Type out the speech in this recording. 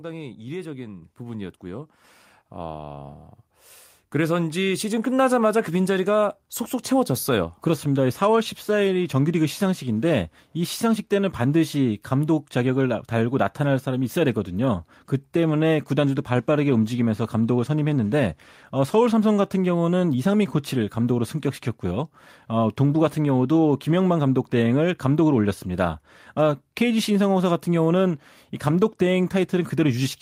상당히 이례적인 부분이었고요. 어, 그래서인지 시즌 끝나자마자 그 빈자리가 속속 채워졌어요. 그렇습니다. 4월 14일이 정규리그 시상식인데 이 시상식 때는 반드시 감독 자격을 달고 나타날 사람이 있어야 되거든요. 그 때문에 구단주도 발빠르게 움직이면서 감독을 선임했는데 어, 서울 삼성 같은 경우는 이상민 코치를 감독으로 승격시켰고요. 어, 동부 같은 경우도 김영만 감독 대행을 감독으로 올렸습니다. 아, KGC 인상공사 같은 경우는 이 감독 대행 타이틀은 그대로